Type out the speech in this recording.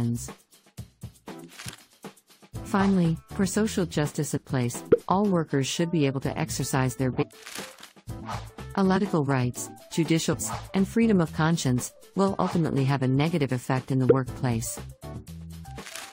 Finally, for social justice workplace, all workers should be able to exercise their A lack political rights, judicial rights, and freedom of conscience will ultimately have a negative effect in the workplace.